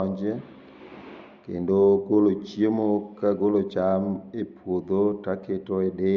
donjie, kendo golo chiemo kagolo cham e puodho ka aketo e